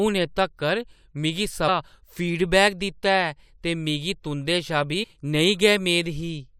हुनै तक्कर मिगी सभनें फीडबैक दित्ता ऐ ते मिगी तुंʼदे शा बी नेही गै मेद ही।